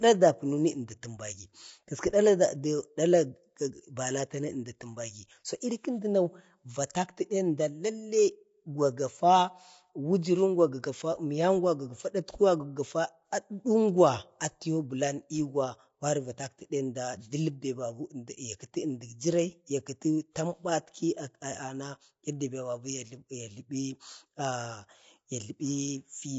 dala ga apununi əmda a təmba gi, kə dala balatani əmda a təmbagi. so iri kənduno va tatkəde əmda lalle gafa wujurungwa, gafa əmyan gwa, gafa adatkwa, wa gafa adədəngwa, atiyau bəlan igwa, kwari va tatkəde əmda dələp bebabu əmdi ya kəti əmdəg jire, ya kətə tambatki ana yadda be babi ya yajləbi